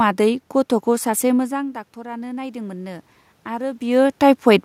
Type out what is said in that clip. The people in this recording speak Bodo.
मादै गथ'खौ सासे मोजां डाक्टरानो नायदोंमोननो आरो बियो टाइफयेत